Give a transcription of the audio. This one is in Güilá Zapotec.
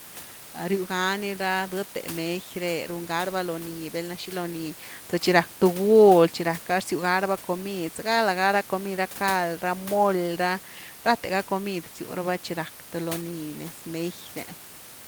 riu gá ni re dëte mexi re, run ga raba loony, velna xi lony, za chi rack tugul chi rack’a rziu garaba comid, za gá lagá ra cald, ra moly ra, rathe ga comid rziu raba chi rack th lony nes mexi re.